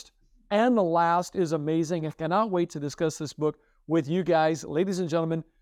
and the Last, is amazing. I cannot wait to discuss this book with you guys. Ladies and gentlemen,